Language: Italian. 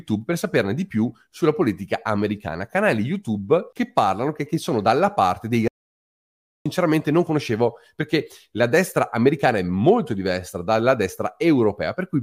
YouTube per saperne di più sulla politica americana. Canali YouTube che parlano, che, che sono dalla parte dei sinceramente non conoscevo, perché la destra americana è molto diversa dalla destra europea, per cui